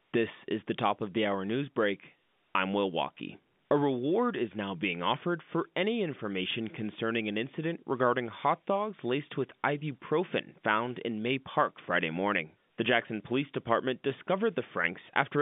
This is the top of the hour news break. I'm Will Walkey. A reward is now being offered for any information concerning an incident regarding hot dogs laced with ibuprofen found in May Park Friday morning. The Jackson Police Department discovered the Franks after